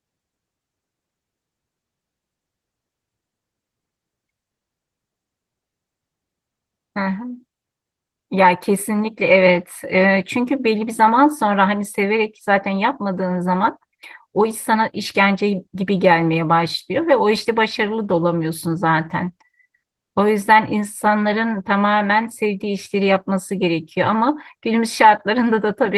Hı hı. Ya kesinlikle evet. Ee, çünkü belli bir zaman sonra hani severek zaten yapmadığın zaman o iş sana işkence gibi gelmeye başlıyor ve o işte başarılı da olamıyorsun zaten. O yüzden insanların tamamen sevdiği işleri yapması gerekiyor. Ama günümüz şartlarında da tabii